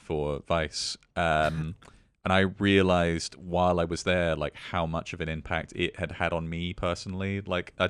for Vice. Um, and I realized while I was there, like how much of an impact it had had on me personally. Like, I